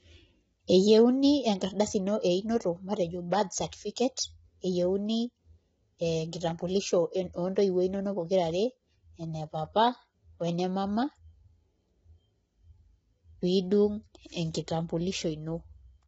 Eyieuni enkardasi ino einoto matejo birth certificate eyieuni enkitambulisho ontoiwuo inonok pokirare ene papa o ene mama pee idung' enkitambulisho ino.